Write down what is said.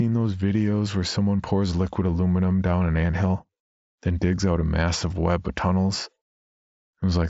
those videos where someone pours liquid aluminum down an anthill, then digs out a massive web of tunnels? It was like